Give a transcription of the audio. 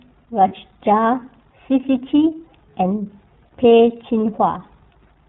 Rajah C C T and Peh Chin Hua